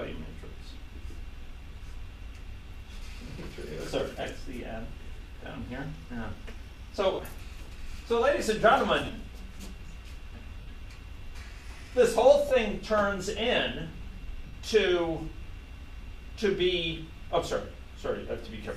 matrix. Sorry, X the N down here. Yeah. So, so ladies and gentlemen, this whole thing turns in to to be. Oh, sorry. Sorry, I have to be careful.